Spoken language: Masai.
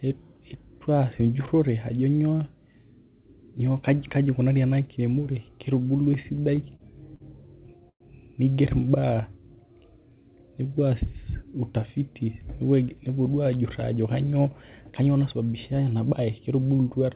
etuo aas ejurore ajo nyoo kaji ikunari ena kiremore ketubulua esidai niger ibaa nepuo aas utafiti nepuo duo ajuur ajo kainyoo kainyo naisabisbisha ena bar ketubulua